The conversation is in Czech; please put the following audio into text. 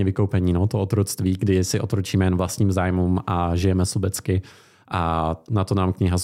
vykoupení, no, to otroctví, kdy si otročíme jen vlastním zájmům a žijeme sobecky. A na to nám kniha